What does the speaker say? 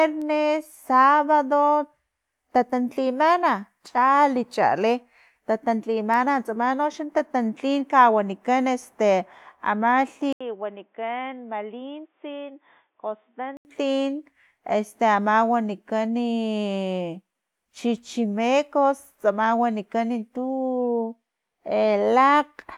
viernes, sabado tatantlimana chachi chali tatantlimana tsama noxa tantlin kawanikan amalhi wanikan malintsi kgosnuntlin ama wanikani chichimecos ama wanikan lakg